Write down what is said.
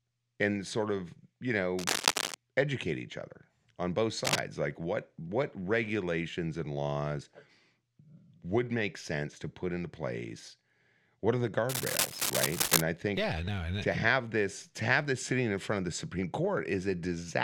and sort of, you know, educate each other on both sides. Like what what regulations and laws would make sense to put into place? What are the guardrails, right? And I think yeah, no, and to it, have this to have this sitting in front of the Supreme Court is a